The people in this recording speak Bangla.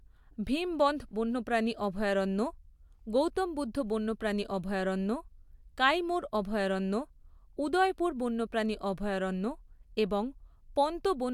ভীমবন্ধ বন্যপ্রাণী অভয়ারণ্য, গৌতম বুদ্ধ বন্যপ্রাণী অভয়ারণ্য, কাইমুর অভয়ারণ্য, উদয়পুর বন্যপ্রাণী অভয়ারণ্য এবং পন্ত